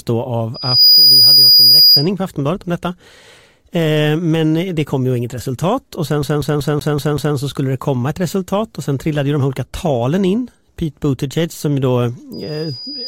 då av att vi hade också en direktsändning på Aftonbladet om detta. Men det kom ju inget resultat och sen så skulle det komma ett resultat och sen trillade ju de olika talen in. Pete Buttigieg som då i princip förklarade att